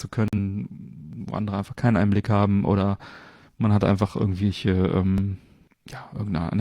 zu können, wo andere einfach keinen Einblick haben oder man hat einfach irgendwelche, ähm, ja, irgendeine